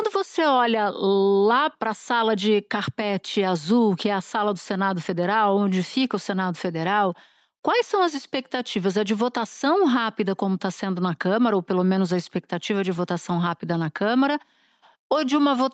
você olha lá para a sala de carpete azul, que é a sala do Senado Federal, onde fica o Senado Federal, quais são as expectativas? É de votação rápida, como está sendo na Câmara, ou pelo menos a expectativa de votação rápida na Câmara, ou de uma